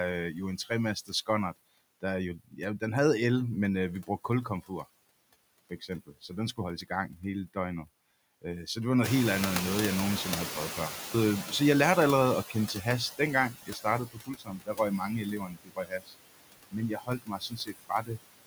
øh, jo en tremastet skonnert, der jo, ja, den havde el, men øh, vi brugte kulkomfur, for eksempel. Så den skulle holdes i gang hele døgnet. Øh, så det var noget helt andet end noget, jeg nogensinde havde prøvet før. Øh, så jeg lærte allerede at kende til has. Dengang jeg startede på Fuldsom, der røg mange af eleverne, de røg has. Men jeg holdt mig sådan set fra det.